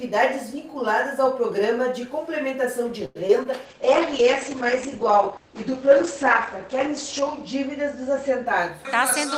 atividades vinculadas ao programa de complementação de renda RS Mais Igual e do Plano Safra, que anistiou dívidas dos assentados. Está sendo